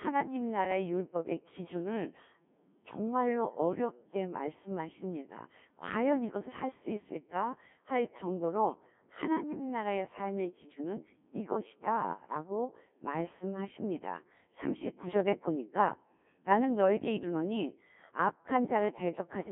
하나님 나라의 율법의 기준을 정말로 어렵게 말씀하십니다. 과연 이것을 할 수 있을까 할 정도로 하나님 나라의 삶의 기준은 이것이다 라고 말씀하십니다. 39절에 보니까 나는 너에게 이르노니 악한 자를 대적하지